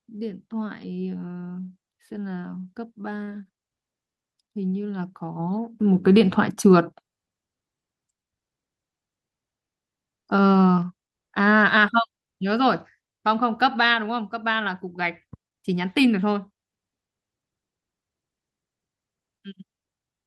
điện thoại ờ, xem nào cấp 3 hình như là có một cái điện thoại trượt Ờ. À à không, nhớ rồi. Không không, cấp 3 đúng không? Cấp 3 là cục gạch, chỉ nhắn tin được thôi. Ừ,